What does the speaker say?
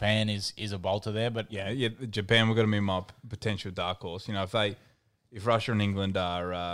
Japan is is a bolter there, but yeah, yeah, Japan. We're going to be my potential dark horse. You know if they if Russia and England are uh,